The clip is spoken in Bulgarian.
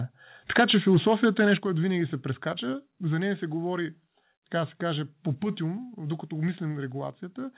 Така че философията е нещо, което винаги се прескача. За нея се говори така се каже, по пътюм, докато мислим регулацията.